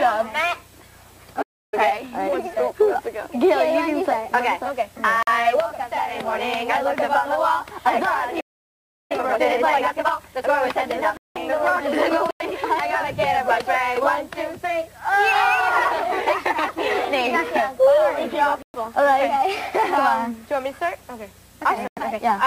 job. Okay. Gil, you can play. Okay. Okay. I woke up Saturday morning, I looked up on the wall, I saw a team of roaches playing basketball. The score is ten to nothing. The world is in the lead. I gotta get a right, Gray. One, two, three. Oh! Names. Thank you, all people. All right. Okay. Um, do you want me to start? Okay. Okay, Oscar, okay. Yeah.